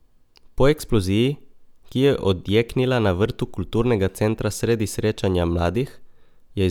Po eksploziji, ki je odjeknila na vrtu kulturnega centra sredi srečanja mladih, je